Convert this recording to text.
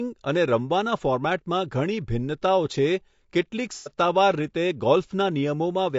અને રમવાના ફોર્મેટમાં ઘણી ભિન્નતાઓ છે, કેટલીક સત્તાવાર રીતે ગોલ્ફના નિયમોમાં